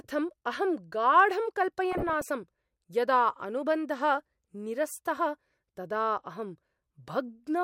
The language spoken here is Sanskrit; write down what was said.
अहं गाढं कल्पयन् आसम्, यदा अनुबन्धः निरस्तः तदा अहं भग्नाशः